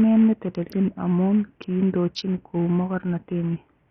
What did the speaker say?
netellechin amu kiindochin kou mogornotenyi